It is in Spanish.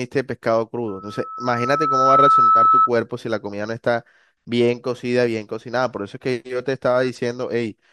comiste pescado crudo. Entonces, imagínate cómo va a reaccionar tu cuerpo si la comida no está bien cocida, bien cocinada. Por eso es que yo te estaba diciendo, hey,